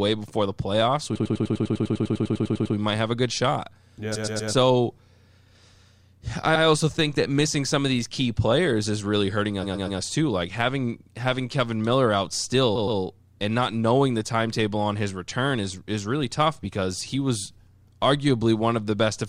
way before the playoffs, we might have a good shot. Yeah. So I also think that missing some of these key players is really hurting us too. Like having having Kevan Miller out still and not knowing the timetable on his return is is really tough because he was arguably one of the best